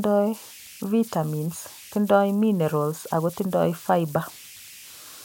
kotindoi vitamins tindoi minerals ako tindoi fibre